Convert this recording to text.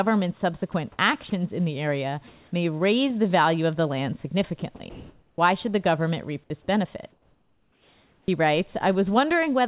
government's subsequent actions in the area may raise the value of the land significantly. Why should the government reap this benefit? He writes, I was wondering whether